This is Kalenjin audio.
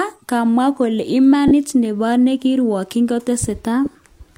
kamwa kole imanit nebo nekirwokyin ketekis.